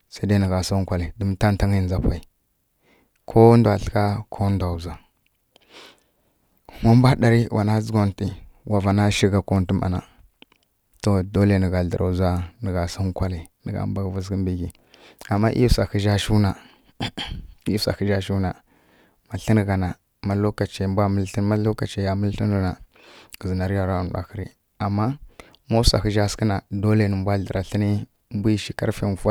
Se denǝgha sǝ nkwali dom ntantangyi ndza pwai ko ndwa tlǝgha ko ndwa wza ma bwa ɗari wana dzǝghawntwi wa vanna shi gha kwa wntǝ ˈmana to dole nigha dlǝra wza nǝgha sǝn kwali nǝgha mbaghǝvi sǝghǝ mbǝ ghi ma ei wsa hǝzja shu na ma tlǝnǝghana ma lokaciye ya mǝlǝ tlǝnǝri na ghǝzǝ na riya yara wna hǝri ama ma wsa hǝzja sǝghǝ na dole nǝmbwa dlǝra tlǝni nǝ mbwa sǝ karfe mfwari